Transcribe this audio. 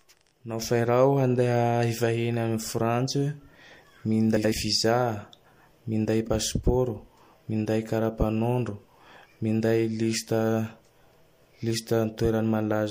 Nao fa i raho handeha hivahiny a Fantse: minday vizà, minday pasipôro, minday kara-panondro, minday lista lista toe-malaza